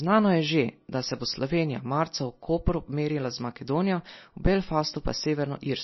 Znano je že, da se bo Slovenija marca v Kopru merila z Makedonijo, v Belfastu pa s Severno